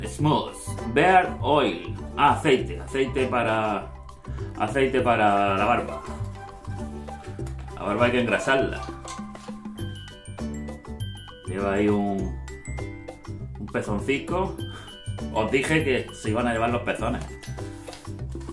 Smooth Bear Oil, ah, aceite, aceite para aceite para la barba. La barba hay que engrasarla. Lleva ahí un, un Os dije que se iban a llevar los pezones.